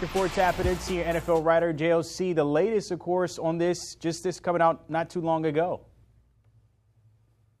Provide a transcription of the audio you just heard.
Canfora tapping in, senior NFL writer JLC. The latest, of course, on this, just this coming out not too long ago.